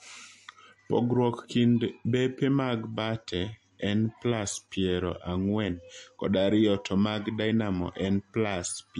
Pogruok kind bepe mag Bate en plas piero ang'wen kod ariyo to mag Dinamo en plas